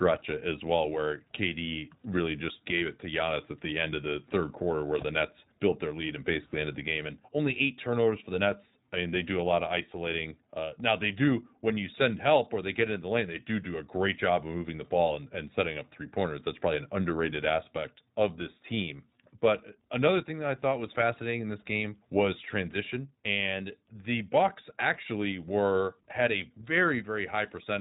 stretch as well where KD really just gave it to Giannis at the end of the third quarter, where the Nets built their lead and basically ended the game. And only eight turnovers for the Nets. I mean, they do a lot of isolating. Uh, now they do when you send help or they get into the lane, they do do a great job of moving the ball and, and setting up three pointers. That's probably an underrated aspect of this team. But Another thing that I thought was fascinating in this game was transition, and the Bucks actually were had a very very high